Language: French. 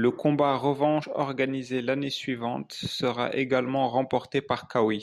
Le combat revanche organisé l'année suivante sera également remporté par Qawi.